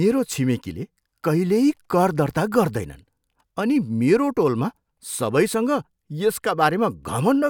मेरो छिमेकीले कहिल्यै कर दर्ता गर्दैनन् अनि मेरो टोलमा सबैसँग यसका बारेमा घमण्ड